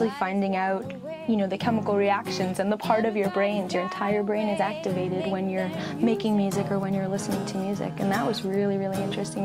finding out you know the chemical reactions and the part of your brains your entire brain is activated when you're making music or when you're listening to music and that was really really interesting